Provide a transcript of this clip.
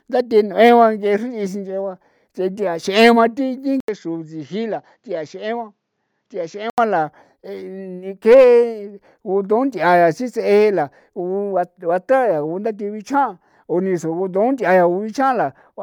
ndathe n'eba ng'e sing'e ba tsetea xeen ba ti xeen ba la nike guthun nt'ia sits'e la see u batu ndathe bichjan o ni xroon tunthia'a